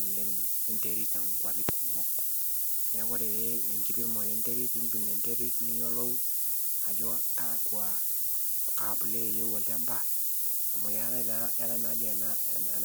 oleng enterit te nkop too nkuapi kumok neaku ore pee ipim enterit niyiolou ajo kakwa kaa bolea eyieu olchamba emu keata taa ena